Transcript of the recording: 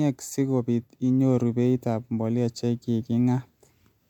si kobiit inyoor beit ap mbolea che ki king'at.